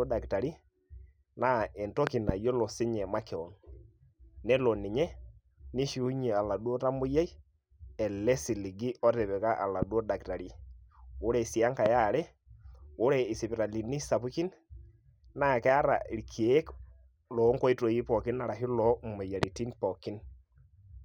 dakitari, na entoki nayiolo sinye makeon. Nelo ninye, nishiunye oladuo tamoyiai, ele siligi otipika oladuo dakitari. Ore si enkae eare, ore isipitalini sapukin, na keeta irkeek lo nkoitoi pookin arashu lo moyiaritin pookin.